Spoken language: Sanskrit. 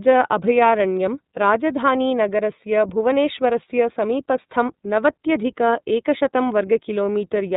अभयारण्यं राजधानीनगरस्य भुवनेश्वरस्य समीपस्थं नवत्यधिक एकशतं वर्गकि.मी.